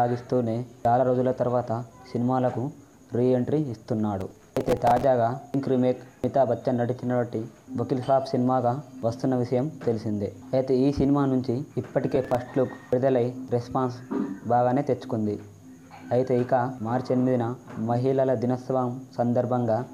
కొనసాగిస్తూనే చాలా రోజుల తర్వాత సినిమాలకు రీ ఎంట్రీ ఇస్తున్నాడు అయితే తాజాగా పింక్ రీమేక్ అమితాబ్ బచ్చన్ నటించినటువంటి వకీల్ సాబ్ సినిమాగా వస్తున్న విషయం తెలిసిందే అయితే ఈ సినిమా నుంచి ఇప్పటికే ఫస్ట్ లుక్ విడుదలై రెస్పాన్స్ బాగానే తెచ్చుకుంది అయితే ఇక మార్చి ఎనిమిదిన మహిళల దినోత్సవం సందర్భంగా